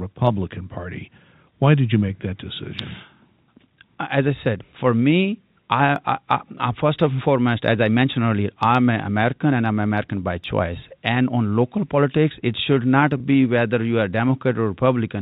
Republican Party. Why did you make that decision? As I said, for me, I, I, I, first and foremost, as I mentioned earlier, I'm an American and I'm American by choice. And on local politics, it should not be whether you are Democrat or Republican.